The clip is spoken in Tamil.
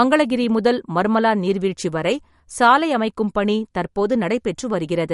மங்களகிரி முதல் மர்மலா நீர்வீழ்ச்சி வரை சாலை அமைக்கும் பணி தற்போது நடைபெற்று வருகிறது.